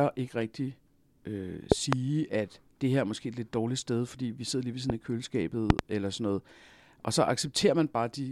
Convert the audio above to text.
ikke rigtig øh, sige, at det her er måske et lidt dårligt sted, fordi vi sidder lige ved siden af køleskabet eller sådan noget. Og så accepterer man bare de